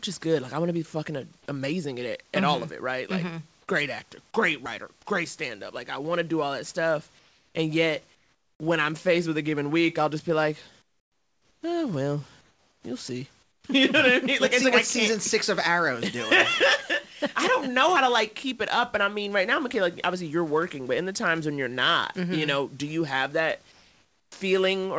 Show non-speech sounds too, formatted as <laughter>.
just good. Like I want to be fucking amazing at it, at mm-hmm. all of it, right? Like mm-hmm. great actor, great writer, great stand up. Like I want to do all that stuff, and yet when I'm faced with a given week, I'll just be like, oh well, you'll see. <laughs> you know what I mean? Like, it's see like what season six of Arrow's doing. <laughs> I don't know how to like keep it up. And I mean, right now, I'm okay. Like, obviously, you're working, but in the times when you're not, mm-hmm. you know, do you have that feeling or